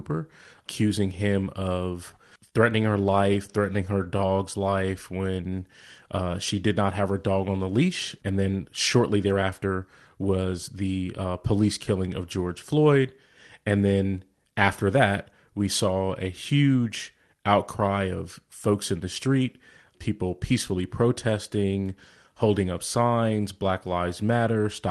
Cooper, accusing him of threatening her life, threatening her dog's life when uh, she did not have her dog on the leash. And then shortly thereafter was the uh, police killing of George Floyd. And then after that, we saw a huge outcry of folks in the street, people peacefully protesting, holding up signs, Black Lives Matter, Stop